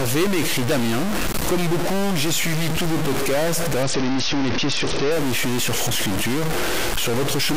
Hervé m'écrit Damien. Comme beaucoup, j'ai suivi tous vos podcasts grâce à l'émission Les Pieds sur Terre diffusée sur France Culture. Sur votre chemin